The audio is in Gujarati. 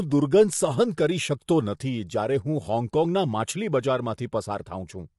દુર્ગંધ સહન કરી શકતો નથી જ્યારે હું હોંગકોંગના માછલી બજારમાંથી પસાર થાઉં છું.